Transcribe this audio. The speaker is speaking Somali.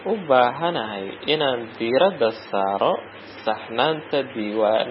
u baahanahay inaan diirada saarno saxnaanta